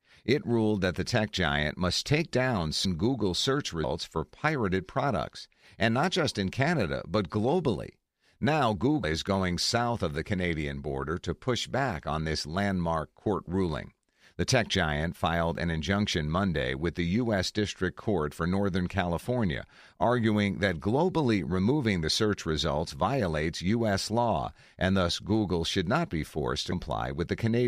It ruled that the tech giant must take down certain Google search results for pirated products, and not just in Canada, but globally. Now, Google is going south of the Canadian border to push back on this landmark court ruling. The tech giant filed an injunction Monday with the U.S. District Court for Northern California, arguing that globally removing the search results violates U.S. law, and thus Google should not be forced to comply with the Canadian